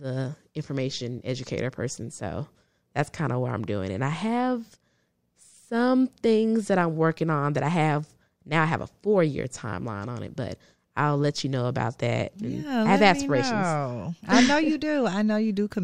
the information educator person. So that's kind of what I'm doing. And I have some things that I'm working on that I have now I have a four year timeline on it, but I'll let you know about that. Yeah, have aspirations. Know. I know you do. I know you do,